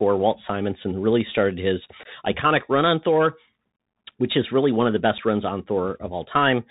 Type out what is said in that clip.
Walt Simonson really started his iconic run on Thor. Which is really one of the best runs on Thor of all time.